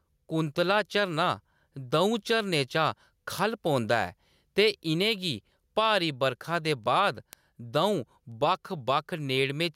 कुंतला झरना द'ऊं चरणें चा खʼल्ल पौंदा ऐ ते इʼनें गी भारी बरखा दे बाद द'ऊं बक्ख-बक्ख नेड़में